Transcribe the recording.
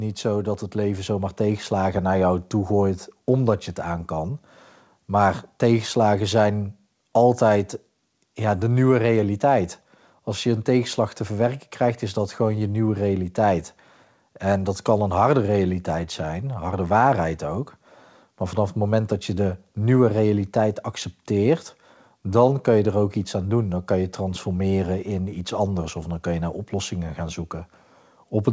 niet zo dat het leven zomaar tegenslagen naar jou toe gooit omdat je het aan kan. Maar tegenslagen zijn altijd ja, de nieuwe realiteit. Als je een tegenslag te verwerken krijgt, is dat gewoon je nieuwe realiteit. En dat kan een harde realiteit zijn, harde waarheid ook. Maar vanaf het moment dat je de nieuwe realiteit accepteert, dan kan je er ook iets aan doen. Dan kan je transformeren in iets anders of dan kan je naar oplossingen gaan zoeken. Op het